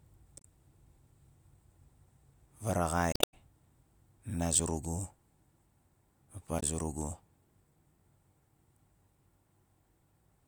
varaxai nana zurugu ma papa zurugu